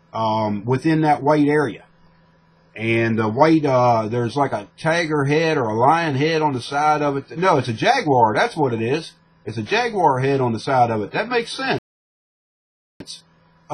um, within that white area. And the white, uh, there's like a tiger head or a lion head on the side of it. No, it's a jaguar. That's what it is. It's a jaguar head on the side of it. That makes sense.